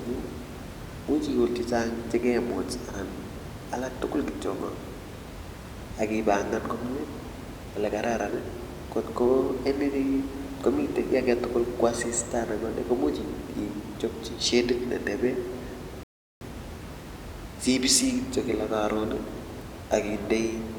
imuch iul chechang chekemuch alak tugul kitiongon akipangan komye olekararan kotko any ngotkomite kiy aketugul ko asista anan konee komuch ichopchi shedit ne tebe siipisi kityo kila karon akindoi